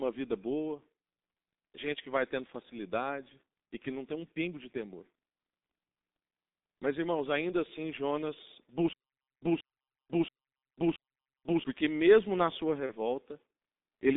uma vida boa, gente que vai tendo facilidade e que não tem um pingo de temor. Mas, irmãos, ainda assim Jonas buscou Porque, mesmo na sua revolta, ele